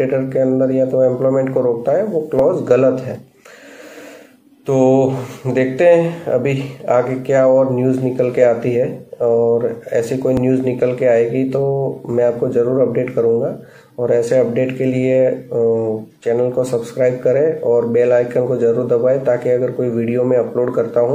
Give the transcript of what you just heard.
के अंदर या तो एम्प्लॉयमेंट को रोकता है वो क्लॉज गलत है तो देखते हैं अभी आगे क्या और न्यूज़ निकल के आती है और ऐसी कोई न्यूज़ निकल के आएगी तो मैं आपको ज़रूर अपडेट करूँगा और ऐसे अपडेट के लिए चैनल को सब्सक्राइब करें और बेल आइकन को ज़रूर दबाएं ताकि अगर कोई वीडियो में अपलोड करता